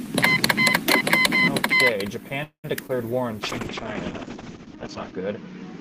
okay, Japan declared war on Qing China. That's not good.